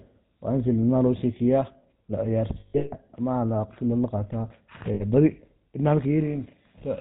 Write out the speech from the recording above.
ilmaha wa losheekeya ilmaha wa laciyar siya waqti lalqata badi ilmaha marka ay yaryahin